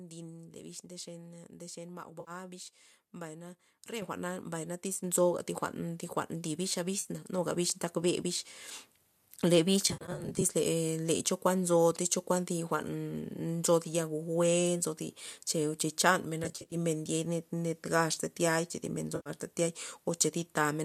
mdin le bix nde xen nde xen ma' jwa' bix, mbay na re jwa'na mbay na tyz nzoga thi jwa'n thi jwa'n nly abis nuga bix ntak be le bix le bicha na iz le ee cho kuan nzo cho kuan thi jwa'n nzo thi ya jwe' nzo zi che- chan mena cha zi men ndye mena ned gax tiay cha thi men nzo gaxta tya o cho zi tamena